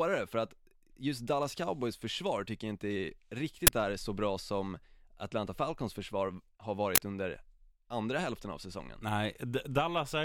för att just Dallas Cowboys försvar tycker jag inte riktigt är så bra som Atlanta Falcons försvar har varit under andra hälften av säsongen. Nej, D Dallas är